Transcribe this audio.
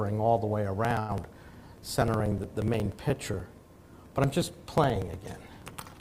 all the way around, centering the, the main picture. But I'm just playing again.